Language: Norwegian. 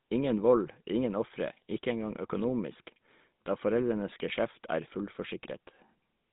ingen vold, ingen ofre, ikke engang økonomisk, da foreldrenes geskjeft er fullforsikret.